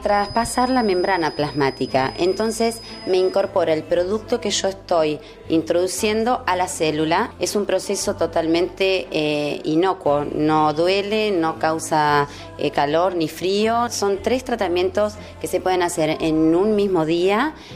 traspasar la membrana plasmática. Entonces me incorpora el producto que yo estoy introduciendo a la célula. Es un proceso totalmente eh, inocuo, no duele, no causa eh, calor ni frío. Son tres tratamientos que se pueden hacer en un mismo día.